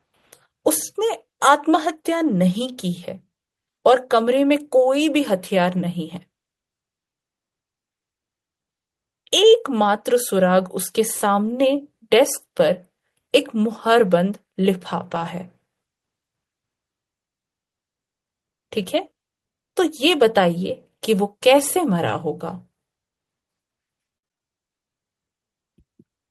उसने आत्महत्या नहीं की है और कमरे में कोई भी हथियार नहीं है एकमात्र सुराग उसके सामने डेस्क पर एक मुहर बंद लिफाफा है ठीक है तो ये बताइए कि वो कैसे मरा होगा